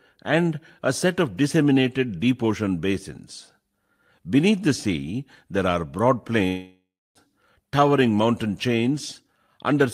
and a set of disseminated deep ocean basins. Beneath the sea, there are broad plains, towering mountain chains, undersea